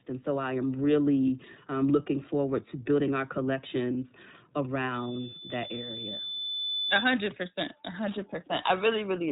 and so i am really um, looking forward to building our collections around that area a hundred percent a hundred percent i really really